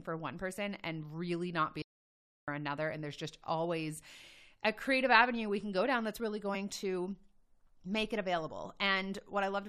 for one person and really not be another and there's just always a creative avenue we can go down that's really going to make it available. And what I loved